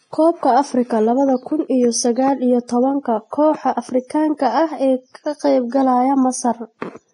Koobka Afrika labada kuun iyo sagal iyo tobanka: Kooxaha Afrikaanka ah ee ka qayb galaya Masar